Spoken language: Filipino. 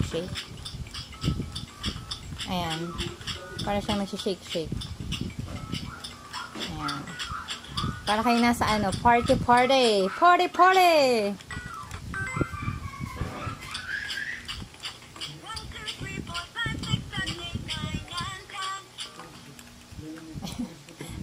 shake-shake? Ayan. Para siyang nagsishake-shake. Ayan. Para kayo nasa ano, party-party! Party-party!